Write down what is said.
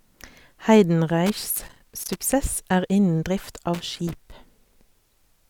Heidenreichs suksess er innen drift av skip.